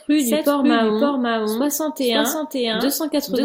sept rue du Port Mahon, soixante et un, deux